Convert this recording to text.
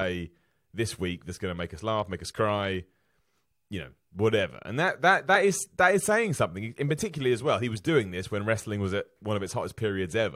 say this week that's going to make us laugh, make us cry, you know, whatever. And that that that is that is saying something. In particularly as well, he was doing this when wrestling was at one of its hottest periods ever.